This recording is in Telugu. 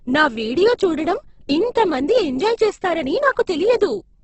నా వీడియో చూడడం ఇంత మంది ఎంజాయ్ చేస్తారని నాకు తెలియదు!